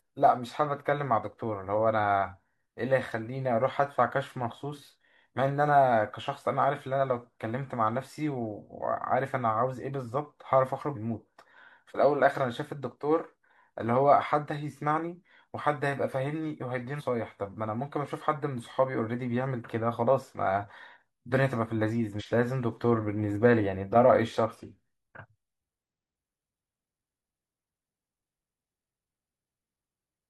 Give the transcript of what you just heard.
لا مش حابب اتكلم مع دكتور اللي هو انا ايه اللي يخليني اروح ادفع كشف مخصوص مع ان انا كشخص انا عارف ان انا لو اتكلمت مع نفسي و- وعارف انا عاوز ايه بالظبط هعرف اخرج المود في الاول والاخر انا شايف الدكتور اللي هو حد هيسمعني وحد هيبقى فاهمني وهيديني نصايح طب ما انا ممكن اشوف حد من صحابي اوريدي بيعمل كده خلاص ما الدنيا تبقى في اللذيذ مش لازم دكتور بالنسبة لي يعني ده رأيي الشخصي